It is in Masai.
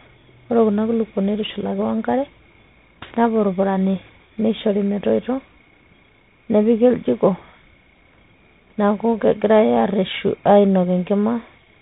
ore kuna kulupok nitushulaki we nkare, nepurupurani, nishori metoito, nepiki oljiko, neeku kegirae aareshu aapik enkima,